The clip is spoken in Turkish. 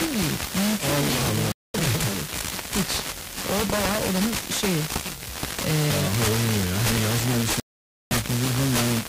değil. Mümkün Allah değil. Tabii tabii. Hiç. O bayağı oranın şeyi. Ee, ya olmuyor ya. Hani yazmamışsın, aklınızda. Ben yani